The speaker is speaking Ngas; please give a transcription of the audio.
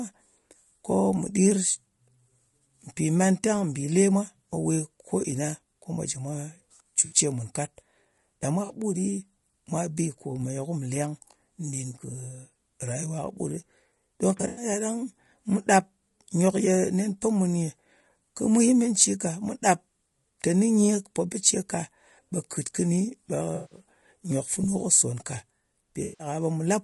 ko mù ɗir, mpì mantang mbìle mwa mwa we ko ina ko mwà jɨ mwa cùce mùn kat. Ɗa mwa kɨɓut ɗɨ, mwa bi kòmèye ko mù leng nɗin kɨ rayuwa kɨɓut ɗɨ. To, kaɗang mu ya ɗang mu ɗap nyòk ne ye nen pɨ mùn nyɨ kɨ muhimanci ka. Mu ɗap teni nyɨ pò bɨ ce ka ɓe kɨt kɨni, ɓe nyok funu kɨ̀ sòn ka. Mpì ɗak-a ɓe mù la